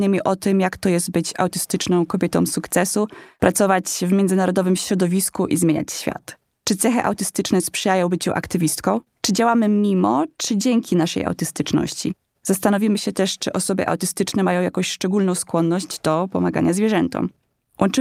o tym, jak to jest być autystyczną kobietą sukcesu, pracować w międzynarodowym środowisku i zmieniać świat. Czy cechy autystyczne sprzyjają byciu aktywistką? Czy działamy mimo, czy dzięki naszej autystyczności? Zastanowimy się też, czy osoby autystyczne mają jakąś szczególną skłonność do pomagania zwierzętom. Łączymy